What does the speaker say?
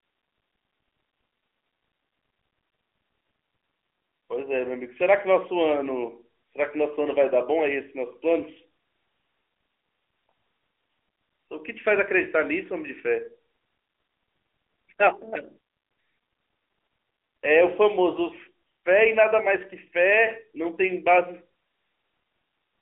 Pois é, meu amigo. Será que nosso ano, será que nosso ano vai dar bom aí esses nossos planos? O que te faz acreditar nisso, homem de fé? É o famoso f- fé e nada mais que fé, não tem base,